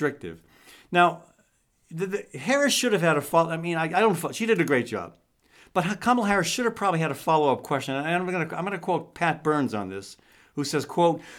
restrictive. Now, the, the, Harris should have had a follow. I mean, I, I don't. She did a great job, but Kamala Harris should have probably had a follow-up question. And I'm going to I'm going to quote Pat Burns on this, who says, "quote